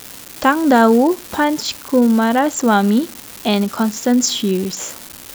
Tang Da Wu Punch Coomaraswamy and Constance Sheares